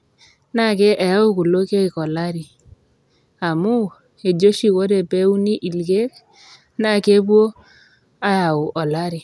naa keyau kulo keek olari amu aji oshi ore pee euni ilkeek naa kepuo aayau olari,